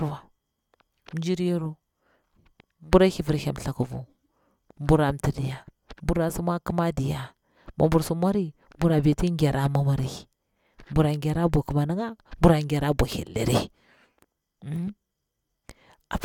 Mjir yaru bura thlivir hyel thaku bu bura mti diya, bura si mwa a kima diya, mi bur si mwari bura beti gera mimmiri, bura gera a bwa kima niƙa a bwa hilri jahum apa